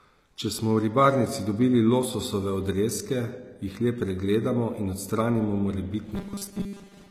Če smo v ribarnici dobili lososove odrezke, jih le pregledamo in odstranimo morebitne kosti.